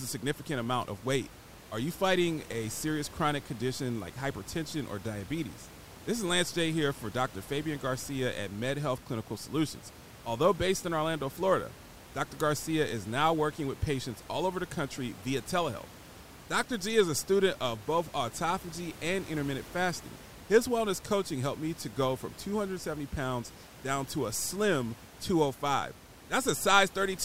a significant amount of weight? Are you fighting a serious chronic condition like hypertension or diabetes? This is Lance J here for Dr. Fabian Garcia at MedHealth Clinical Solutions. Although based in Orlando, Florida, Dr. Garcia is now working with patients all over the country via telehealth. Dr. G is a student of both autophagy and intermittent fasting. His wellness coaching helped me to go from 270 pounds down to a slim 205. That's a size 32